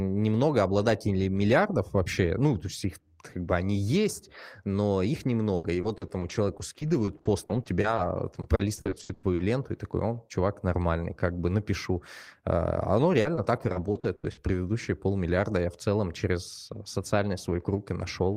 немного обладателей миллиардов вообще, ну, то есть их как бы они есть, но их немного. И вот этому человеку скидывают пост, он тебя там, пролистывает всю твою ленту и такой, он чувак нормальный, как бы напишу. Э, оно реально так и работает. То есть предыдущие полмиллиарда я в целом через э, социальный свой круг и нашел.